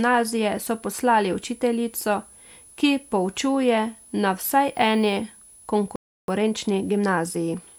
gimnazije so poslali učiteljico, ki poučuje na vsaj eni konkurenčni gimnaziji.